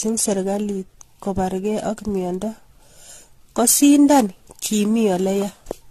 serikalit koparge ak miondo ,ngoshindwan kiimii ole yaa